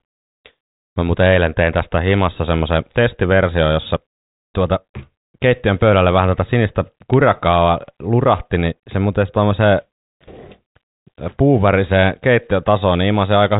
Mä muuten eilen tein tästä himassa semmoisen testiversio, jossa tuota keittiön pöydälle vähän tätä sinistä kurjakaavaa lurahti, niin se muuten tuommoiseen puuväriseen keittiötasoon, niin imasi aika